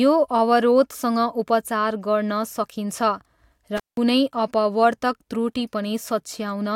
यो अवरोधसँग उपचार गर्न सकिन्छ, कुनै अपवर्तक त्रुटि पनि सच्याउन